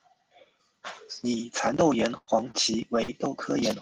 拟蚕豆岩黄耆为豆科岩